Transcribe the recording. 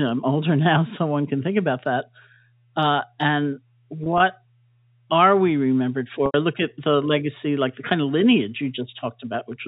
know, I'm older now, so one can think about that. Uh, and what are we remembered for? I look at the legacy, like the kind of lineage you just talked about, which